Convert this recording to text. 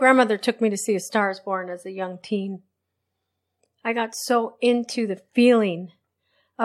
grandmother took me to see A Star Is Born as a young teen. I got so into the feeling